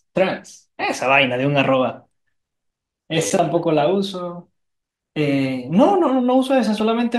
Trans, esa vaina de un arroba. Esa tampoco la uso. Eh, no, no, no uso esa, solamente